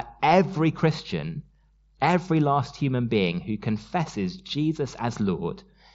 that every Christian, every last human being who confesses Jesus as Lord,